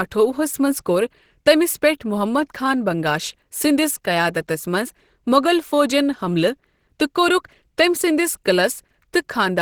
اَٹھووُہ ہس منز كو٘ر تٔمِس پیٹھ محمد خان بنگاش سندِس قیادتس منز موغل فوجن ٛحملہٕ تٕہ کورُكھ تٔمۍ سندِس قعلس تہٕ خاندانس